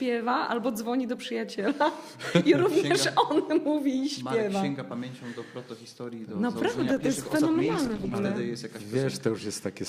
śpiewa, albo dzwoni do przyjaciela i również on mówi i śpiewa. Marek sięga pamięcią do protohistorii, do Naprawdę, to jest fenomenalne w ogóle. Wiesz, to już jest takie